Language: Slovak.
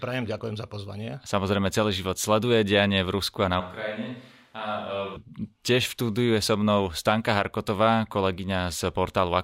prajem, ďakujem za pozvanie. Samozrejme, celý život sleduje dianie v Rusku a na Ukrajine. A e, tiež v štúdiu je so mnou Stanka Harkotová, kolegyňa z portálu